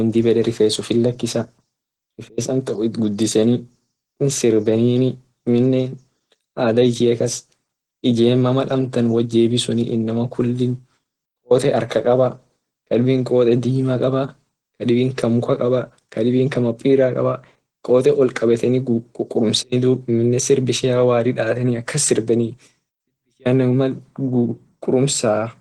dib ede rifes ufit lakisa rifes ufit lakiseni hinsirbenini amine adha ishia mal wojebie wotjebisun kas inama kulli kote harka kaba ka dibin kote dima kabaa ka dibin ka muka kaba kadibin kaa mapira kabaa kote ol kabeni kukurme seni dub amine sirb ishian wari dateni akas sirbeni ak kurumsaa.